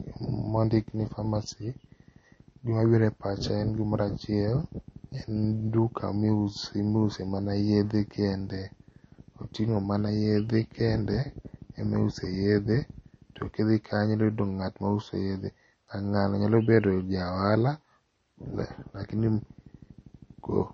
mondik ni pharmacy to gima biro e pacha, gima biro e pacha en gimoro achiel, en duka miuse mana yedhe kende. Oting'o mana yedhe kende emiuse yedhe to ka idhi kanyo to idhi yudo ng'at mauso yedhe. Ng'ano nyalo bedo ja ohala,